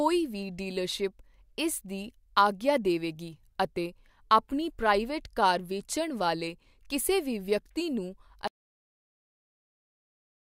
ਕੋਈ ਵੀ ਡੀਲਰਸ਼ਿਪ ਇਸ ਦੀ ਆਗਿਆ ਦੇਵੇਗੀ ਅਤੇ ਆਪਣੀ ਪ੍ਰਾਈਵੇਟ ਕਾਰ ਵੇਚਣ ਵਾਲੇ ਕਿਸੇ ਵੀ ਵਿਅਕਤੀ ਨੂੰ